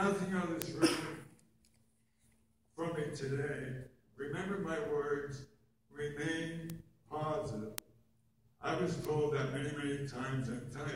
nothing of this room from me today, remember my words, remain positive. I was told that many, many times. I'm telling